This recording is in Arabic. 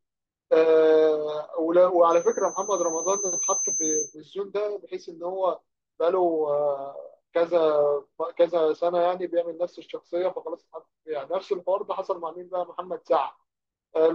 آه ولا وعلى فكره محمد رمضان اتحط في في الزون ده بحيث ان هو بقاله آه كذا كذا سنه يعني بيعمل نفس الشخصيه فخلاص اتحط فيها نفس الحوار ده حصل مع مين بقى محمد سعد آه،